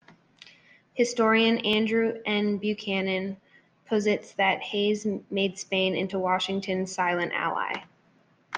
Historian Andrew N. Buchanan posits that Hayes made Spain into Washington's 'silent ally.